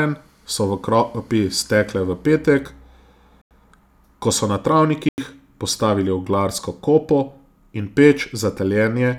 so v Kropi stekle v petek, ko so na travnikih postavili oglarsko kopo in peč za taljenje